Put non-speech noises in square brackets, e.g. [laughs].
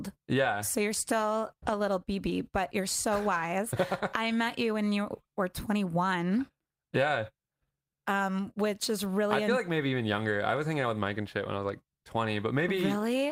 Yeah. So you're still a little BB, but you're so wise. [laughs] I met you when you were 21. Yeah. Um, which is really. I feel like maybe even younger. I was hanging out with Mike and shit when I was like 20, but maybe really